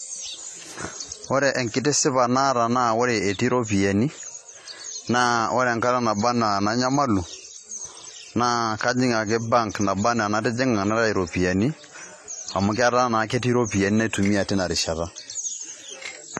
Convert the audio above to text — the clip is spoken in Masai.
ore enkitisipa naata naa ore etii iropiyiani naa ore enkata naba anaa nanyamalu naa kajing ake bank naba anaa enatijinga naitayu iropiyiani amu ketaa naa ketii iropiyiani naitumia tina rishata.